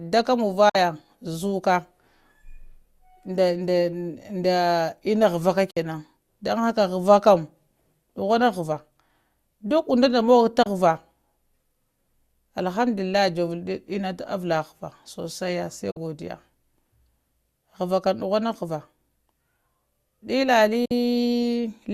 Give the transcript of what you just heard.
dakka muvaya zuka nda nda inna ghəvaka kenan dunhaka ghavah kəm duk undunda tahəvah alhamdulillahi ɗzovil ina avllaha sosai sai godiya ghəva kəm dughwun ghavah dilla li